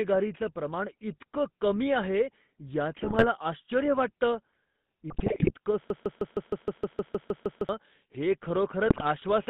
गुन्हेगारीचं प्रमाण इतकं कमी आहे याचं मला आश्चर्य वाटतं! इथे इतकं हे खरोखरच आश्वासक